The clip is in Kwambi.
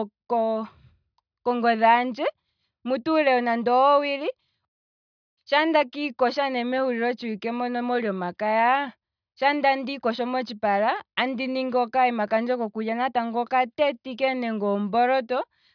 koo- koongodhi handje mutu uule nande owo wili, shaa nda kiikosha ne meshulilo tshiwike mono molyomakaya, shaa ndiikosho motshipala, andi ningi okaama kandje kokulya okatete ike nenge omboloto.